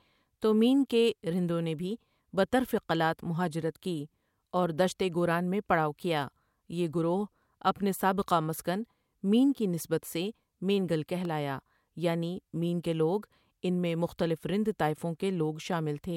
تو مین کے رندوں نے بھی بطرف قلات مہاجرات کی اور دشت گوران میں پڑاو کیا یہ گروہ اپنے سابقہ مسکن مین کی نسبت سے مین گل کہلایا یعنی مین کے لوگ ان میں مختلف رند طائفوں کے لوگ شامل تھے۔